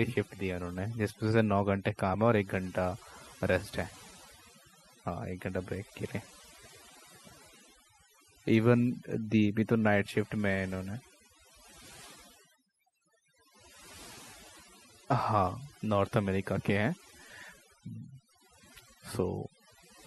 shift दी है उन्होंने जिसमें से नौ घंटे काम है और एक घंटा रेस्ट है हाँ एक घंटा ब्रेक के लिए इवन दी भी तो नाइट शिफ्ट में है इन्होंने हाँ नॉर्थ अमेरिका के हैं हम्म, सो